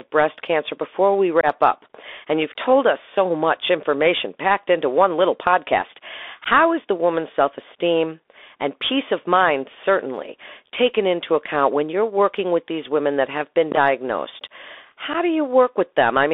of breast cancer before we wrap up. And you've told us so much information packed into one little podcast. How is the woman's self esteem and peace of mind certainly taken into account when you're working with these women that have been diagnosed? How do you work with them? I